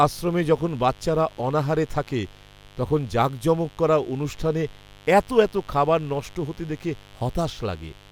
আশ্রমে যখন বাচ্চারা অনাহারে থাকে, তখন জাঁকজমক করা অনুষ্ঠানে এত এত খাবার নষ্ট হতে দেখে হতাশ লাগে।